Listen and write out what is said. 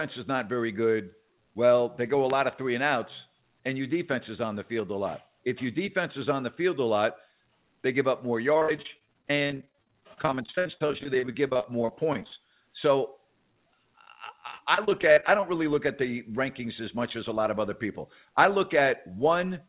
offense is not very good, well, they go a lot of three and outs, and your defense is on the field a lot. If your defense is on the field a lot, they give up more yardage, and common sense tells you they would give up more points. So I look at, I don't really look at the rankings as much as a lot of other people. I look at one